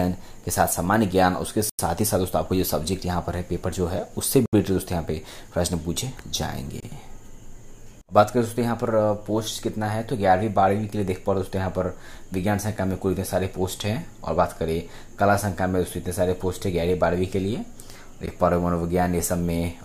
के साथ सामान्य ज्ञान उसके साथ ही साथ दोस्तों आपको जो सब्जेक्ट यहाँ पर है पेपर जो है उससे बेटर दोस्तों यहाँ पे प्रश्न पूछे जाएंगे बात करें दोस्तों यहाँ पर पोस्ट कितना है तो ग्यारहवीं बारहवीं के लिए देख पा दोस्तों यहाँ पर विज्ञान संख्या में कुल इतने सारे पोस्ट हैं और बात करें कला संख्या में दोस्तों इतने सारे पोस्ट है ग्यारहवीं बारहवीं के लिए देख पा रहे हो मनोविज्ञान ये सब में